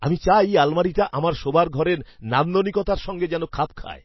আমি চাই আলমারিটা আমার শোবার ঘরের নান্দনিকতার সঙ্গে যেন খাপ খায়।